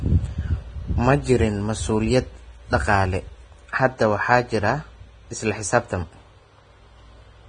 Ma jirin masuuliyad dhaqaale. Hadda waxaa jira isla xisaabtan.